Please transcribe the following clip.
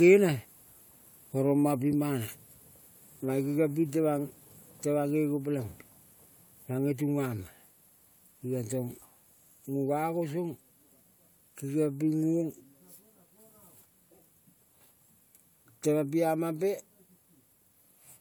mangene oro mapi mana, mange kengiong pang temang, temang gengo peleng mange tunga ma. Kengiong tong ngonga ngo song kengiong ping nguong temang, pia mampe